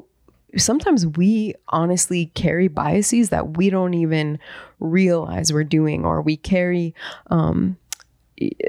sometimes we honestly carry biases that we don't even realize we're doing, or we carry um,